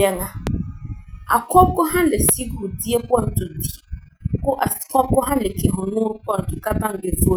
dɛŋa. A kɔbegɔ han le sige hu dia puan ti hu di koo a kɔbegɔ han le kɛ hu nɔɔrɛ puan ti hu ka baŋɛ gee vole,